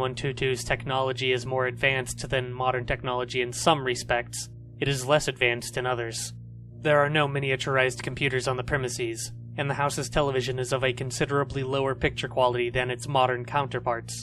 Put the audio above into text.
1122's technology is more advanced than modern technology in some respects, it is less advanced in others. There are no miniaturized computers on the premises, and the house's television is of a considerably lower picture quality than its modern counterparts.